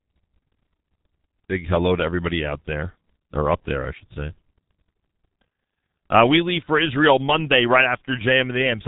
Big hello to everybody out there, or up there, I should say. Uh, we leave for Israel Monday right after JM and the AM, so